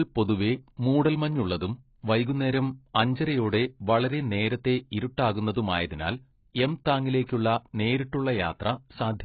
പൊതുവെ മൂടൽമഞ്ഞുള്ളതും വൈകുന്നേരം അഞ്ചരയോടെ വളരെ നേരത്തെ ഇരുട്ടാകുന്നതുമായതിനാൽ യംതാങ്ങിലേക്കുള്ള നേരിട്ടുള്ള യാത്ര സാധ്യമല്ല.